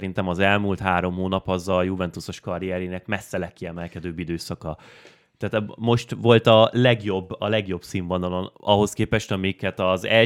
szerintem az elmúlt három hónap az a Juventusos karrierének messze legkiemelkedőbb időszaka. Tehát most volt a legjobb, a legjobb színvonalon ahhoz képest, amiket az első